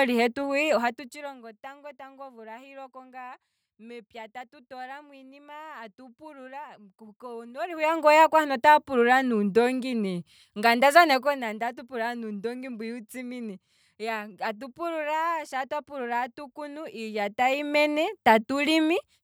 hetu hwi, ohatu tshilongo tango tango, omvula ayi loko ngaa, mepya atu toolamo iinima, atu pulula, konooli hwiyaka ngele oweyako aantu otaya pulula nuundongi ne, ngaye ondaza ne konaanda atu pulula nuundongi mbwiya uutsimine, atu pulula, shaa twa pulula atu kunu, iilya tayi mene,